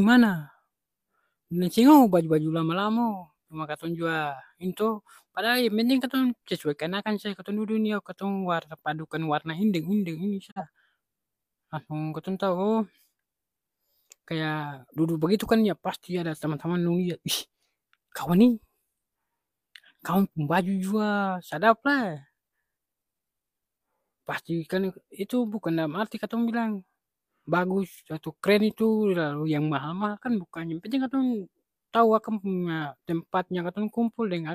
dimana. Seng oo baju-baju lama-lama oo. Cuma katong jua ini to, padahal yang penting katong sesuaikan akang sa. Katong dudu ni o katong warna padukan warna ini deng ini deng ini sa. Langsung katong tau oh kaya duduk bagitu kan ya pasti ada tamang-tamang dong lia, iss kawan e, kawan pung baju jua sadap lai. Pasti kan, itu bukan dalam arti katong bilang bagus atau kren itu lalu yang mahal-mahal, kan bukan. Yang penting katong tau akang pung e tempat yang katong kumpul deng